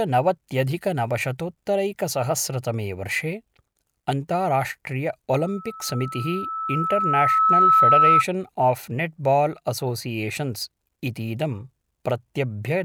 पञ्चनवत्यधिकनवशतोत्तरैकसहस्रतमे वर्षे अन्ताराष्ट्रियओलिम्पिक्समितिः international federation of netball associations इतीदं प्रत्यभ्यजानात्।